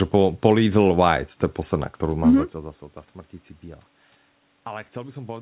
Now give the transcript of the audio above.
po, po Little White, to je posledná, ktorú mám mm-hmm. zatiaľ zase, tá smrtici biela. Ale chcel by som